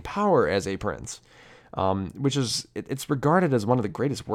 power as a prince um, which is it, it's regarded as one of the greatest